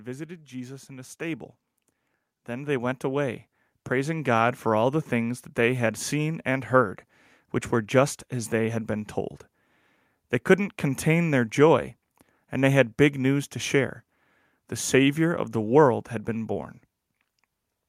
visited Jesus in a stable. Then they went away, praising God for all the things that they had seen and heard, which were just as they had been told. They couldn't contain their joy, and they had big news to share. The Savior of the world had been born.